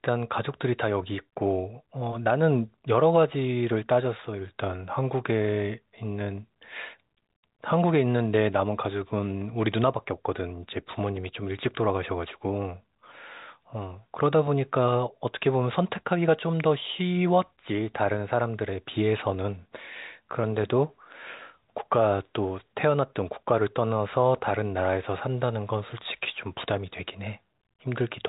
일단 가족들이 다 여기 있고 어, 나는 여러 가지를 따졌어. 일단 한국에 있는 한국에 있는 내 남은 가족은 우리 누나밖에 없거든. 이제 부모님이 좀 일찍 돌아가셔가지고. 어, 그러다 보니까 어떻게 보면 선택하기가 좀 더 쉬웠지, 다른 사람들에 비해서는. 그런데도 국가 또 태어났던 국가를 떠나서 다른 나라에서 산다는 건 솔직히 좀 부담이 되긴 해. 힘들기도